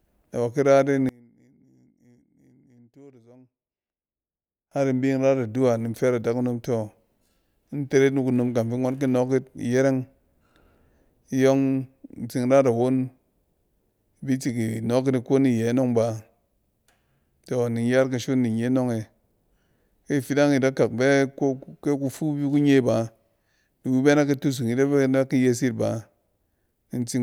nɛ ba ki rayit e nin-nin-nin tot a zɔng har in bin ray it aduwa nin fɛt adakunom tɔ. Intere yit ni kunom kang fi ngɔn ki nɔɔk yit iyɛrɛng, iyɔng in tsin ray it awon i bi ti ki nɔɔk yit iko ni yɛ nɔng ba. Tɔ ni in yar kashon ni nye anɔng e. Ke a fidang yit akak bɛ kɛ-ko kufu bi kun ye ba, niwu bɛ naki tusung yit fok na i yes yit ba ni in tsin